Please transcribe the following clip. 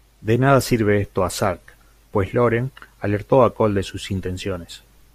De nada sirve esto a Sark, pues Lauren alertó a Cole de sus intenciones.